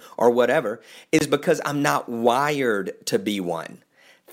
or whatever is because I'm not wired to be one.